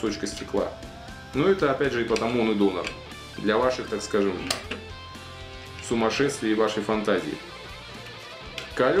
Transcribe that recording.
кусочка стекла. Но это, опять же, и потому он и донор. Для ваших, так скажем, сумасшествий и вашей фантазии.